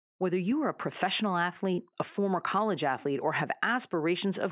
Whether you are a professional athlete, a former college athlete, or have aspirations of